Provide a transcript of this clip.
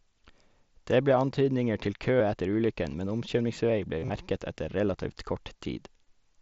Det ble antydninger til kø etter ulykken, men omkjøringsvei ble merket etter relativt kort tid.